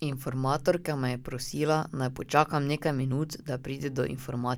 Informatorka me je prosila, naj počakam nekaj minut, da pride do informacijske